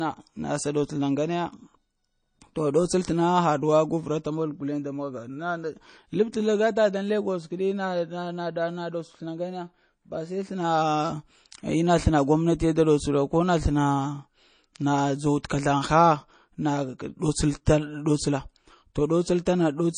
na nah sa ɗots sləna ŋga naya. Toh ɗots el slna haɗuwa to gu vrata mol guleŋ guleŋ da mahya na. La gataɗ dan legos guleŋ na na dots sləna ŋgana ya, ba se slna a ina gwamnati ye da ɗots lo ko na slna, na dzow t’ kəezlaŋ ha, na ɗots t'l ɗots la, to ɗotsəl t’ na